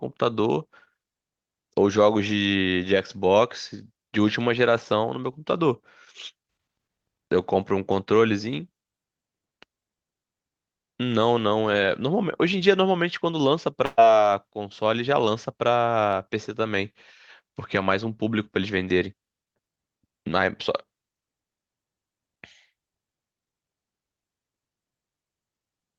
computador, ou jogos de de Xbox de última geração no meu computador. Eu compro um controlezinho, Não, não é. Normalmente, hoje em dia, normalmente, quando lança pra console, já lança pra PC também. Porque é mais um público pra eles venderem. Ah, é só-